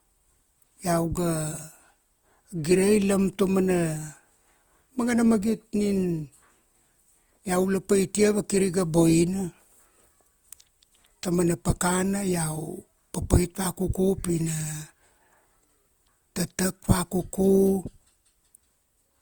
iau ga, gireilam taumana, mangana magit nin, iau la patia vakir iga boina. Taumana pakana iau papait vakuku pi na, tatak vakuku